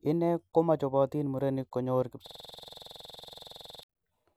ine ko mochopotin murenik konyor